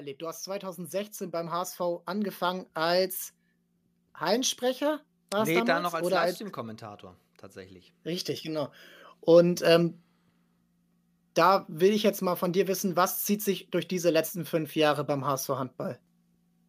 Du hast 2016 beim HSV angefangen als Hallensprecher? War nee, damals? da noch als Livestream-Kommentator tatsächlich. Richtig, genau. Und ähm, da will ich jetzt mal von dir wissen, was zieht sich durch diese letzten fünf Jahre beim HSV Handball?